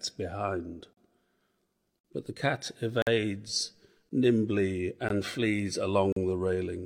behind. But the cat evades nimbly and flees along the railing.